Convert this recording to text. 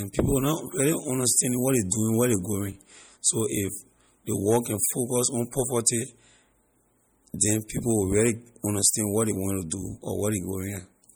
neh people will na really understanding what ley doing where ley going so if ley world can focus on poverty then people will really understand what ley wanna do or where ley going air.